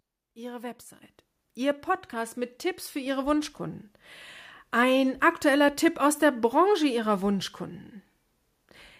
Ihre Website, Ihr Podcast mit Tipps für Ihre Wunschkunden. Ein aktueller Tipp aus der Branche Ihrer Wunschkunden.